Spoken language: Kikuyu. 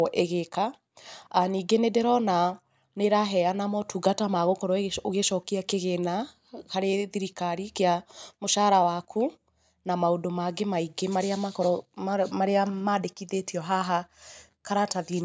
ĩgĩka. Ningĩ nĩ ndĩrona nĩ ĩraheana motungata ma gũkorwo ũgĩcokia kĩgĩna harĩ thirikari kĩa mũcara waku, na maũndũ mangĩ maingĩ marĩa mandĩkithĩtio haha karatathi-inĩ